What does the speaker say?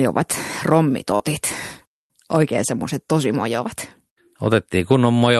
mojovat rommitotit. Oikein semmoiset tosi mojovat. Otettiin kunnon mojovat